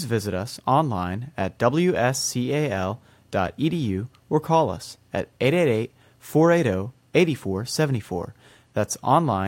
visit us online at wscal.edu or call us at 888 480 8474. That's online